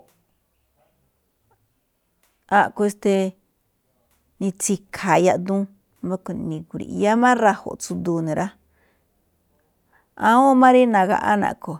a̱ꞌkhue̱n esteeꞌ ni̱tsi̱kha̱a̱ yaꞌduun wámba̱ rúꞌkhue̱n ni̱grui̱yá máꞌ ra̱jo̱ꞌ tsu̱du̱u̱ ne̱ rá. Awúun máꞌ rí nagaꞌa ne̱ a̱ꞌkhue̱n